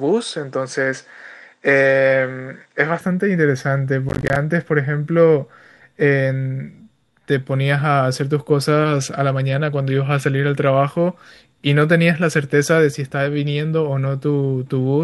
bus. Entonces, Em, es bastante interesante porque antes, por ejemplo, en- te ponías a hacer tus cosas a la mañana cuando ibas a salir al trabajo y no tenías la certeza de si estaba viniendo o no tu, tu bus